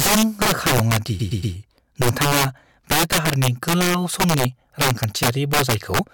जों रोखा नङा दि नोंथाङा बे दाहारनि गोलाव समनि रांखान्थियारि बजायखौ